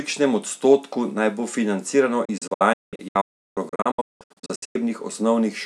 kolikšnem odstotku naj bo financirano izvajanje javnih programov v zasebnih osnovnih